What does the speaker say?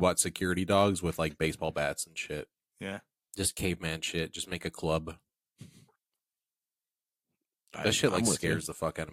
robot security dogs with like baseball bats and shit. Yeah. Just caveman shit. Just make a club. That i shit like scares you. the fuck out of